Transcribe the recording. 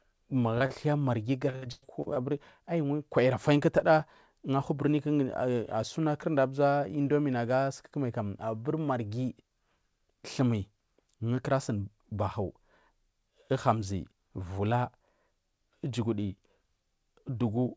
magu athai marghi gargaya ayi kwayir afai kuma ugu ahu ubirniku ցa sunarkur angnal undomi abur marghi thumi ungu kurasini bahy uhamzi vula, ujugudi uvdugu